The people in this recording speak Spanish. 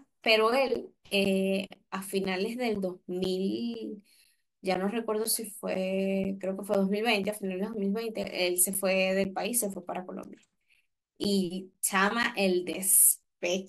pero él eh, a finales del 2000 ya no recuerdo si fue, creo que fue 2020, a finales de 2020 él se fue del país, se fue para Colombia. Y chama el despecho.